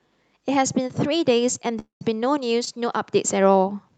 it has been three days and been no news no updates at all